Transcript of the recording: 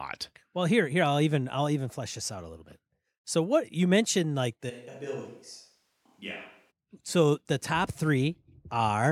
lot. Well, here, here, I'll even I'll even flesh this out a little bit. So what you mentioned, like the abilities. Yeah. So the top three are